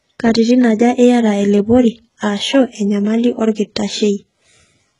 Nkatitin aja iyata elepori aashu enyamali olkitashei?